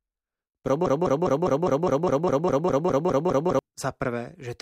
Problém za prvé, že